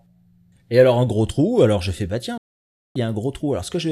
Et alors, un gros trou. Alors, je fais, bah tiens, y a un gros trou. Alors, ce que je vais